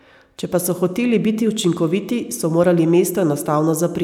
Če pa so hoteli biti učinkoviti, so morali mesto enostavno